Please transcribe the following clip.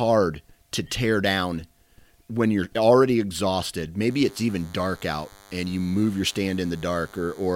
hard to tear down when you're already exhausted. Maybe it's even dark out and you move your stand in the dark or or